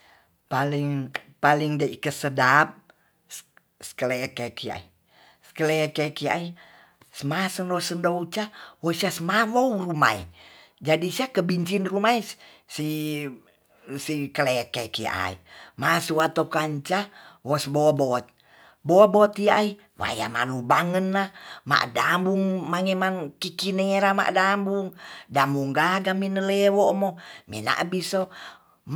Paling dei kesedap skelekekiai, skelekekiai mema sudou-sendou cah wocas mamou rumae, jadi sya kebinjin rumaes si si kalekei ki'ai maso wanto kanca bos bobot. bobot ti'ai maya malumbangenlah ma' dabung mnagemang kiki ne rama rabung. dambung gagai minelewomo menabiso